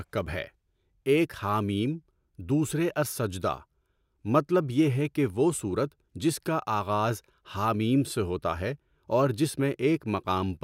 مرکب ہے۔ ایک حٰم دوسرے السجدہ۔ مطلب یہ ہے کہ وہ سورت جس کا آغاز حٰم سے ہوتا ہے اور جس میں ایک مقام